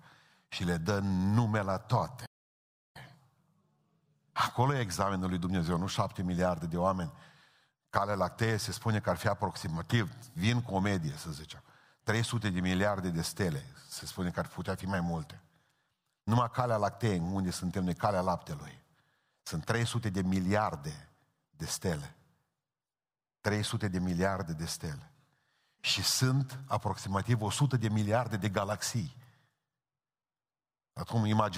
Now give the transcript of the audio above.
și le dă nume la toate. Acolo e examenul lui Dumnezeu, nu șapte miliarde de oameni. Calea lactee se spune că ar fi aproximativ, vin cu o medie, să zicem, 300 de miliarde de stele, se spune că ar putea fi mai multe. Numai calea lactee, unde suntem noi, calea laptelui. Sunt 300 de miliarde de stele. 300 de miliarde de stele și sunt aproximativ 100 de miliarde de galaxii. Acum